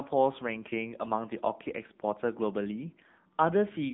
Singapore's ranking among the orchid exporters globally other